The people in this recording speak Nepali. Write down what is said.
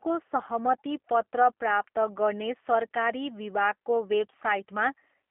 सहमति पत्र प्राप्त गर्ने सरकारी विभागको वेबसाइटमा